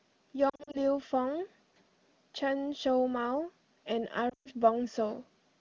Yong Lew Foong Chen Show Mao and Ariff Bongso